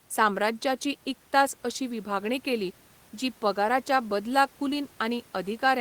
साम्राज्याची इकतास अशी विभागणी केली, जीं पगाराच्या बदलाक कुलीन आनी अधिकाऱ्यांक